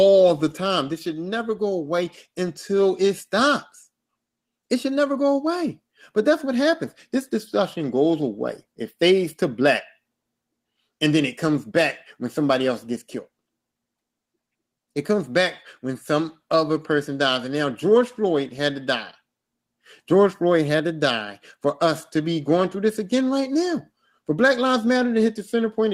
all the time. This should never go away until it stops. It should never go away. But that's what happens. This discussion goes away. It fades to black. And then it comes back when somebody else gets killed. It comes back when some other person dies. And now George Floyd had to die. George Floyd had to die for us to be going through this again right now. For Black Lives Matter to hit the center point